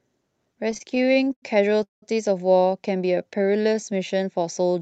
rescuing casualties of war can be a perilous mission for